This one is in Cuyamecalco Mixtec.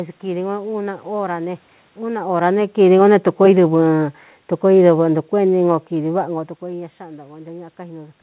kidī ngo uuna órā ne un naa orā ne kīdi ngo né tuko idɨvɨ tuko i dɨvɨ ntukuéꞌeni ngo kidi váꞌa ngo tukoo iña xáꞌan ntoꞌo ko nté o ña káinu dɨkɨ́nko